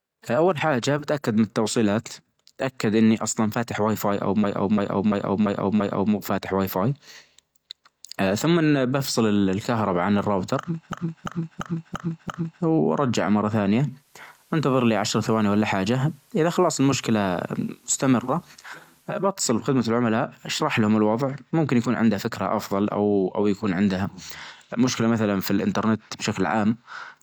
أول حاچة بتأكد من التوصيلات، بتأكد إني أصلا فاتح واي فاي أو مو فاتح واي فاي، ثم إن بفصل ال-الكهرباء عن الراوتر وأرچع مرة ثانية أنتظر لي عشر ثواني ولا حاچة إذا خلاص المشكلة مستمرة بتصل بخدمة العملاء أشرح لهم الوضع ممكن يكون عندهم فكرة أفضل أو-أو يكون عنده مشكلة مثلا في الإنترنت بشكل عام